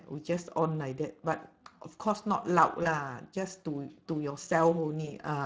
we just on like that but of course not loud lah just to to yourself only ah